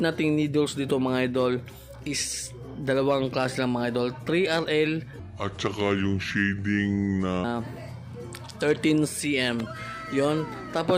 nating needles dito mga idol is dalawang klase lang mga idol. 3RL at saka yung shading na 13cm yon Tapos,